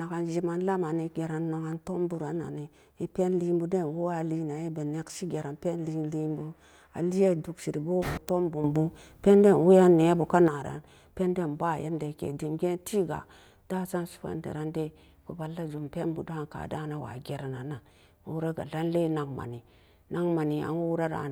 jimeen laman née jareem naken toom bu ran nan nee e pen lee bu den wora a lee nan wo bee naksi jaran pen lee boo a lee a dok see ree boo tom bum boo pen den nee boo ka na ran dem ga'an tee ga dasam su'uan daran dee a valla jum pen boo dan kadan woora wa jeren nan-nan wora ga nanlee nak meni nak memi an wora ka